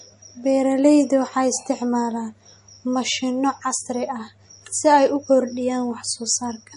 Beeraleydu waxay isticmaalaan mashiino casri ah si ay u kordhiyaan wax soo saarka.